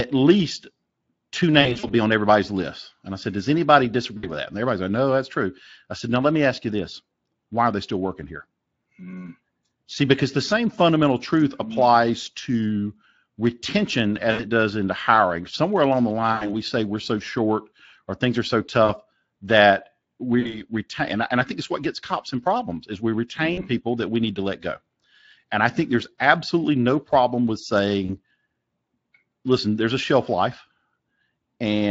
at least two names will be on everybody's list. And I said, Does anybody disagree with that? And everybody's like, No, that's true. I said, Now let me ask you this why are they still working here? Mm. See, because the same fundamental truth hmm. applies to retention as it does into hiring. Somewhere along the line, we say we're so short or things are so tough that we retain, and I, and I think it's what gets cops in problems is we retain mm-hmm. people that we need to let go. And I think there's absolutely no problem with saying, listen, there's a shelf life and